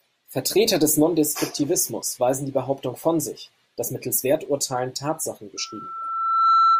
Vertreter des Non-Deskriptivismus weisen die Behauptung von sich, dass mittels Werturteilen Tatsachen beschrieben werden.